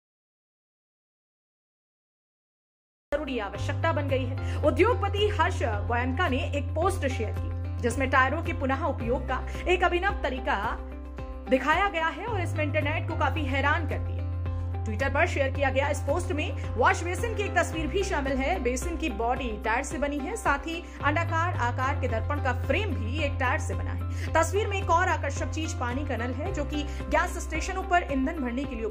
जरूरी आवश्यकता बन गई है उद्योगपति हर्ष गोयनका ने एक पोस्ट शेयर की जिसमें टायरों के पुनः उपयोग का एक अभिनव तरीका दिखाया गया है और इसमें इंटरनेट को काफी हैरान कर दिया ट्विटर पर शेयर किया गया इस पोस्ट में वॉश बेसिन की एक तस्वीर भी शामिल है बेसिन की बॉडी टायर से बनी है साथ ही अंडाकार आकार के दर्पण का फ्रेम भी एक टायर से बना है तस्वीर में एक और आकर्षक चीज पानी का नल है जो कि गैस स्टेशनों पर ईंधन भरने के लिए